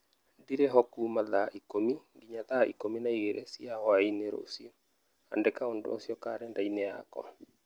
Ndirĩ ho kuuma thaa ikũmi nginya thaa ikũmi na igĩrĩ cia hwaĩ-inĩ rũciũ. Andĩka ũndũ ũcio karenda-inĩ yakwa